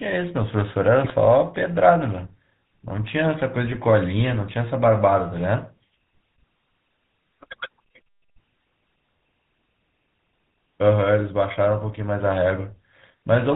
tinha isso. Meus professores eram só pedrada, meu. Não tinha essa coisa de colinha, não tinha essa barbada, tá ligado? Aham, eles baixaram um pouquinho mais a régua. Mas, ô,